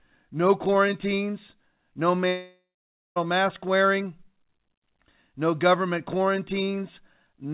no quarantines, no mask wearing, no government quarantines,